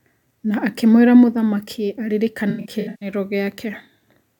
Na akĩmwĩra mũthamaki aririkane kĩĩranĩrũ gĩake.